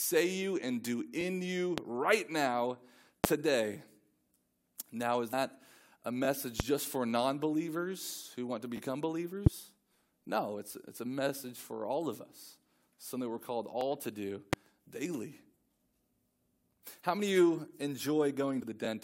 say you and do in you right now, today. Now, is that a message just for non believers who want to become believers? No, it's, it's a message for all of us, something we're called all to do daily. How many of you enjoy going the dentist?